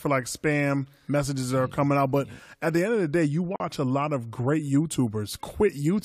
for like spam messages that are mm. coming out. But at the end of the day, you watch a lot of great YouTubers quit